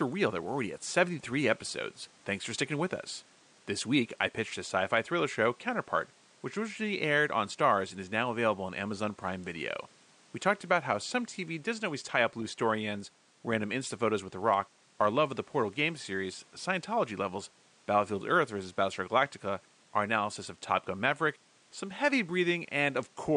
surreal that we're already at 73 episodes. Thanks for sticking with us. This week, I pitched a sci fi thriller show, Counterpart, which originally aired on Starz and is now available on Amazon Prime Video. We talked about how some TV doesn't always tie up loose story ends, random Insta photos with The Rock, our love of the Portal game series, Scientology levels, Battlefield Earth versus Battlestar Galactica, our analysis of Top Gun Maverick, some heavy breathing, and of